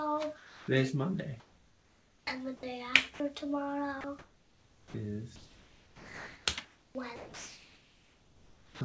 Today's Monday. And the day after tomorrow? Is? Wednesday. Come